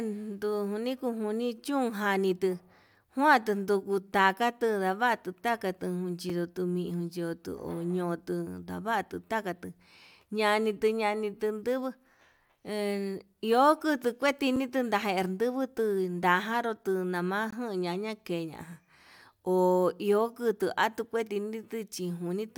ndujuni kujuni chun janii tuu, juandutu tuku takatu nduu ndavatu takatu unyutumi unyutu ñotuu, ndavatu takatu ñanitu ñanitu nduguu he iho tuku kuetini tu ndajar nduguu tuu ndajaro namaju ñaña keña ho iho kutuu ñaña ketii, niduchi kunitu